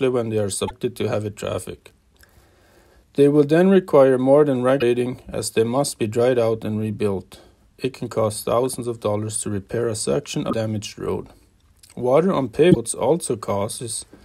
when they are subjected to heavy traffic. They will then require more than regular grading as they must be dried out and rebuilt. It can cost thousands of dollars to repair a section damaged road. Water on paved roads also causes